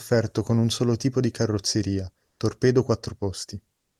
offerto con un solo tipo di carrozzeria, torpedo quattro posti.